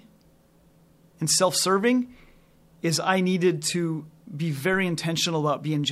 and self serving is I needed to be very intentional about being